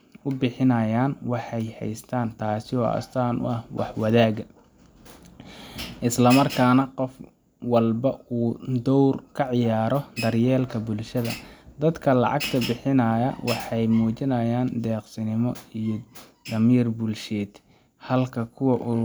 u bixinayaan waxay haystaan, taasoo astaan u ah wax wadaag, isla markaana qof walba uu door ka ciyaarayo daryeelka bulshada. Dadka lacagta bixinaya waxay muujinayaan deeqsinimo iyo damiir bulsheed, halka kuwa